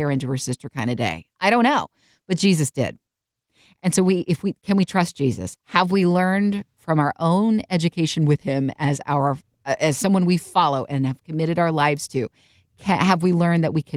into her sister kind of day. I don't know, but Jesus did. And so we, if we can, we trust Jesus. Have we learned from our own education with Him as our as someone we follow and have committed our lives to? Can, have we learned that we can